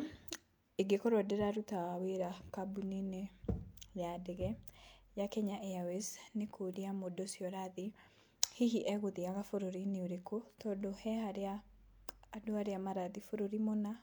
ingĩkorwo ndĩraruta wĩra kambũni-inĩ ya ndege ya Kenya Airways, nĩ kũria mũndũ ũcio ũrathiĩ, hihi egũthiaga bũrũri-inĩ ũrĩkũ, tondũ he harĩa andũ arĩa marathiĩ bũrũri mũna